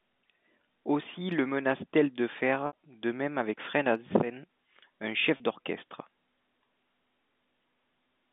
Aussi le menace-t-elle de faire de même avec Fred Hansen, un chef d'orchestre.